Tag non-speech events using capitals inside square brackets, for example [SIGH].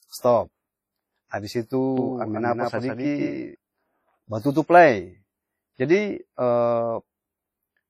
stop! Abis itu ambe napas sadiki, ba tutup lae, jadi [HESITATION]